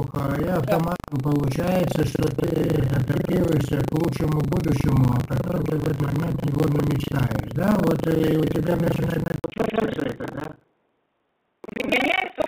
вдоха, и автоматом получается, что ты адаптируешься к лучшему будущему, о котором ты в этот момент невольно мечтаешь, да? Вот э, и у тебя начинает получаться это, да? У меня это сто